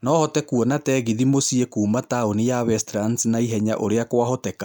no hote kũona tegithi mũciĩ kuuma taũni ya westlands naihenya ũria kwahoteka